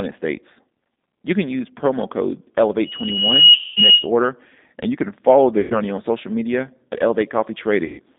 United States. You can use promo code ELEVATE21 next order and you can follow their journey on social media at Elevate Coffee Trading.